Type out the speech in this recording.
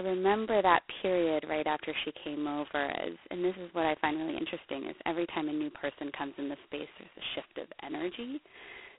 remember that period right after she came over As and this is what I find really interesting is every time a new person comes in the space, there's a shift of energy.